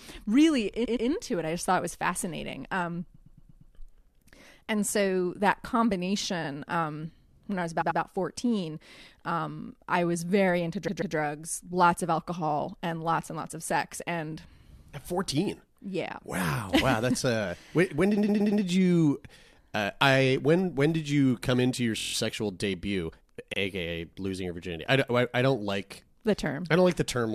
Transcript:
really into it. I just thought it was fascinating. Um, and so that combination, um, when I was about 14, um, I was very into drugs, lots of alcohol, and lots and lots of sex. And at 14? Yeah. Wow. Wow. That's a. Uh, when, when did you. Uh, I when when did you come into your sexual debut? aka losing your virginity. I don't, I, I don't like the term. I don't like the term